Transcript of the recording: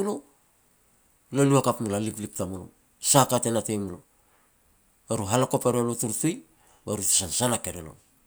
lo, le lu hakap mul a liplip tamulo, sah a ka te natei mulo. Ru halakup e ru e lo turu tui, be ru te sanak er elo.